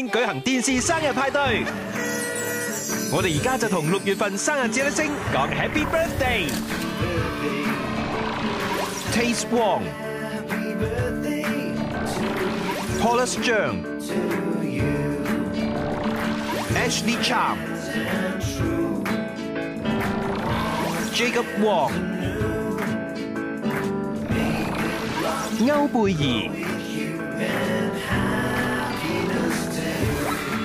舉行電視生日派對，我哋而家就同六月份生日智禮星講 Happy Birthday。Tae s o n g Paulus j h a n g Ashley Chan、Jacob Wong、歐貝兒。